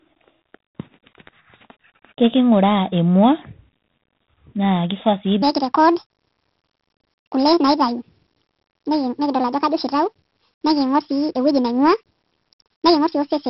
Ekinguraaa emua. naa kifaa sii peeki record .kule naitayu. nikidol ajo kajo oshi itayu. nikidol ajo kaji oshi ing'ua. nikingor sii osesen